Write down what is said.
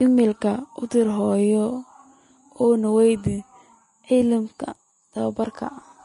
iimayl u dir hooyo oo weydii cimilada toddobaadkan